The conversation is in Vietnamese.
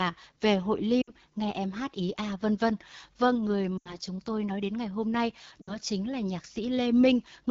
Về hội lim, Nghe em hát ý a vân vân. Vâng, người mà chúng tôi nói đến ngày hôm nay chính là nhạc sĩ Lê Minh,